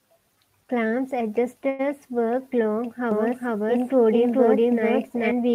Claims adjusters work long hours including work nights and